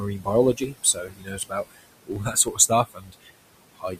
marine biology, so he knows about all that sort of stuff, and I